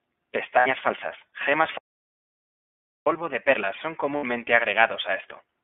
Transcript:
Pestañas falsas, gemas polvo de perlas son comúnmente agregados a esto.